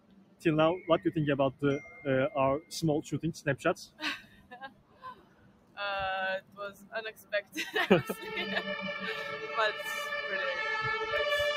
Till now, what do you think about the, uh, uh, our small shooting snapshots? uh, it was unexpected, but really nice.